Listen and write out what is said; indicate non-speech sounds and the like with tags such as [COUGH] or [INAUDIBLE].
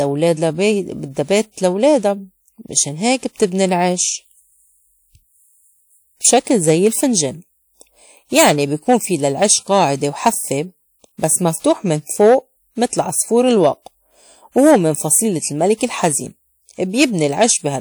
ولاد لا بي بدّا بيت لا ولادا مِشان هيك بتبني العش [NOISE] بشكل زي الفنجان يعني بي كون في للعش قاعِدة وحفّة بس مفتوحة من فوق متل عصفور الواق وهوّ من فصيلة الملِك الحزين بيبني العش بي